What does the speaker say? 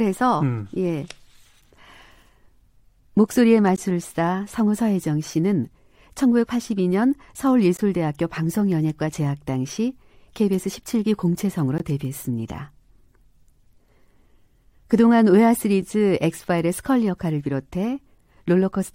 음. 해서 음. 예. 목소리의 마술사 성우 서혜정 씨는 1982년 서울예술대학교 방송연예과 재학 당시 KBS 17기 공채성으로 데뷔했습니다. 그동안 외화 시리즈 엑스파일의 스컬리 역할을 비롯해 롤러코스터